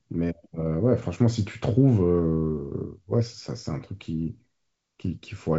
Mais euh, ouais, franchement, si tu trouves, euh, ouais, ça, c'est un truc qui, qui, qu'il faut